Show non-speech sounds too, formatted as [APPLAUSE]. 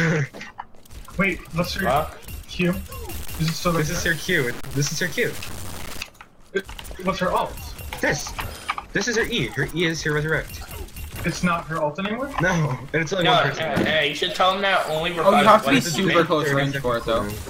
[LAUGHS] Wait, what's your uh, Q? Is it still This is your Q. This is your Q. What's her ult? This. This is her E. Her E is her resurrect. It's not her ult anymore? No, it's only no, one person. Hey, hey, you should tell him that only revive. Oh, you have to be super close range for it, though.